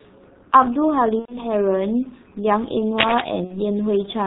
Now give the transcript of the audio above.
Abdul Halim Haron Liang Eng Hwa and Yan Hui Chang